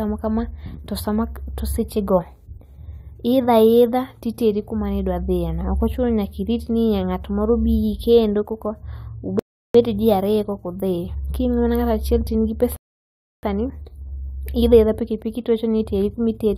kama kama to sama, to seche go iidho aidha titeri kama nidwa idhiye no ok ochuno nyaka iit ni ngat moro bi kendo koka ubet jii ariyo korka undi, ki in ngata achiel toin gi pesa ni ti iidho aidha pikipiki tiwachoni iteri kuma iterie